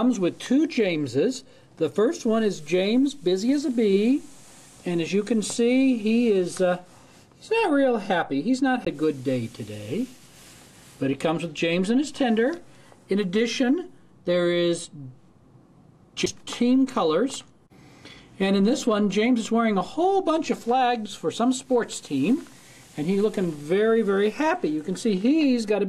comes with two Jameses. The first one is James Busy as a Bee. And as you can see, he is uh, he's not real happy. He's not a good day today. But it comes with James and his tender. In addition, there is James his team colors. And in this one, James is wearing a whole bunch of flags for some sports team and he's looking very, very happy. You can see he's got a